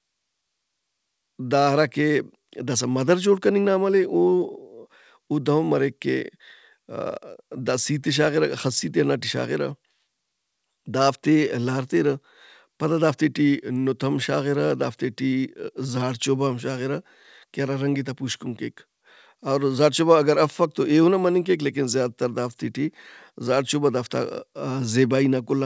داسا مدر جوڑ کننگ نا عمل اے او او دہن مریک کہ ا- دا سِیت ئے شاغِرہ خسیت ئے ہنّاٹے شاغِرہ دافتے لار تیرہ پدا دافتے ٹی نُت ہم شاغِرہ دافتے ٹی زارچوبہ ہم شاغِرہ کہ ہرا رنگ ئے تا پُوشکن کیک۔ اور زارچوبہ اگر افک تو ایہن ہم مننگ کیک لیکن زیادہ تر دافتے ٹی زارچوبہ دافتا زیبائی نا کل